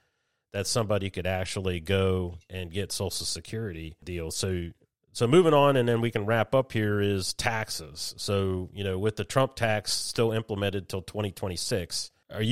that somebody could actually go and get Social Security deals. So so moving on, and then we can wrap up here is taxes. So you know, with the Trump tax still implemented till twenty twenty six. Are